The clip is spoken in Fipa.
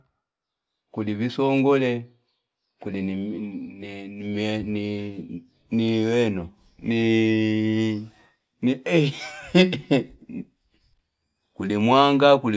kuli visongole, kuli ni- ni- ni nivenu niiiiii eh, kuli mwanga, kuli